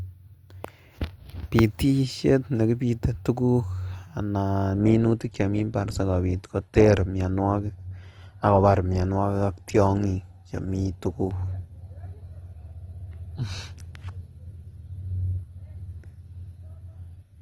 Pitisiek nekipitee tuguk anan minutik chemii impar sikobit koter mionwokik ak kobar mionwekik ak tyongik chemiten tuguk